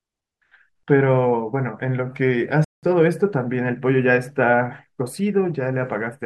Pero bueno, en lo que haces todo esto, también el pollo ya está cocido, ya le apagaste